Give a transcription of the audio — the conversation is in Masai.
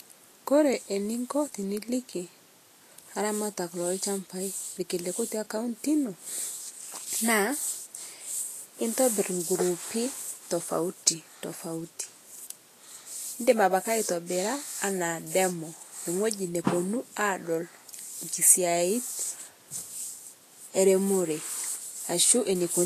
kore ninko tiniliki laramatak lolshampai lkiliku tekaunti inoo naa intobir nguruupi tofauti tofauti indim abaki aitobira ana demo nghoji neponuu adol nkisiyait eremoree ashuu neikoni